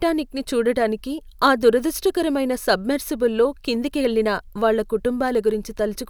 టైటానిక్ని చూడడానికి ఆ దురదృష్టకరమైన సబ్మెర్సిబుల్లో కిందికెళ్ళిన వాళ్ళ కుటుంబాల గురించి